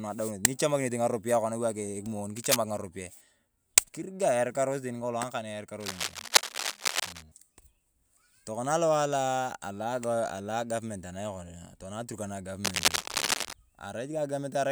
adaunosi, nyichamakini tani ng’aropiyae kiwaak ekimon kichamak ng’aropiyae, kiriga erikarosi kolong ng’akan erikarosi ng’iting. Tokona alowae alo la agefemenit nayong kona aturkana gafemenitnuku, arai jik agafemenit